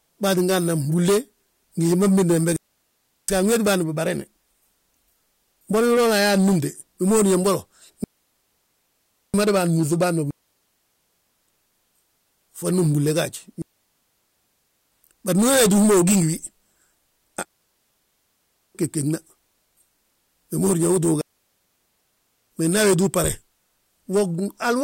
Bâa tti gaadna mbúlle, ngi hi ma mbinti bembe bisgo anwéeti bâan bibarene. Mbolo wiloo ayaa annúmte, wi ma húri yaa mbolo mada bân múŧi bân ma Fondi mbúlle gaaj bari ndu we wéeti hú ma ugi ngi wi, he geg gena, wi ma húri yaa uu ttú Me nda awéeti uu bbare, wo haloo